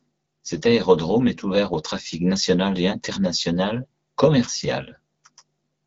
Cet aérodrome est ouvert au trafic national et international commercial.